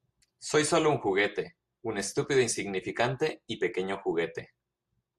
Soy sólo un juguete. Un estúpido insignificante y pequeño juguete .